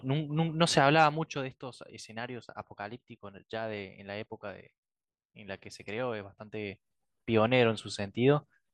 nun- nun- no se hablaba mucho de estos escenarios apocalípticos en el- ya de, en la época en la que se creó, es bastante pionero en su sentido,